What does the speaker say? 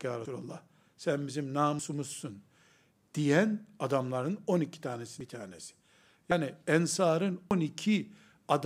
ya Resulallah. Sen bizim namusumuzsun diyen adamların 12 tanesinden bir tanesi. Yani Ensar'ın 12